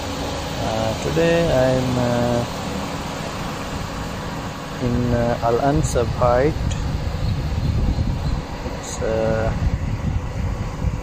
uh, today i'm uh, in uh, al ansab height it's uh,